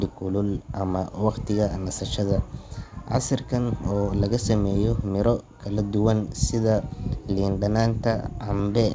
kulul ama waqtiga nasashada. Casirkan oo laga sameeyo miro kala duwan sida liin dhanaanta, cambe,